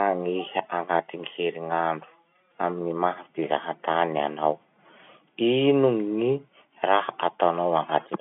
agny iha agnatin'ny herignandro amy gny maha mpizaha tany anao. Ino gny raha ataonao agnaty